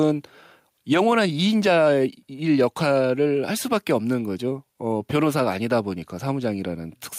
영원한 이인자일 역할을 할 수밖에 없는 거죠. 어, 변호사가 아니다 보니까 사무장이라는